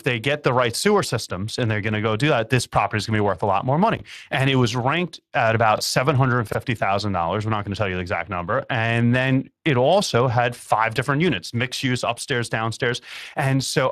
they get the right sewer systems and they're going to go do that, this property is going to be worth a lot more money. And it was ranked at about $750,000. We're not going to tell you the exact number. And then it also had five different units, mixed use upstairs, downstairs. And so